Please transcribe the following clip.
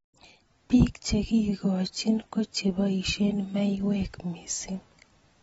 Bik chekikojin kocheboishe maiywek missing.